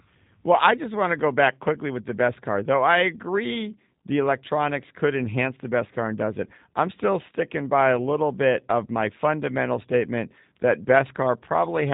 well i just want to go back quickly with the Beskar though i agree the electronics could enhance the Beskar and does it. I'm still sticking by a little bit of my fundamental statement that Beskar probably